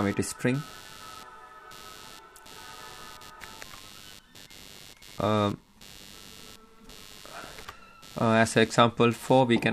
parameter string uh, uh, as example 4 we can